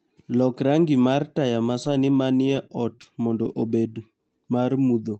Lok rangi mar taya masani manie ot mondo obed mar mudho.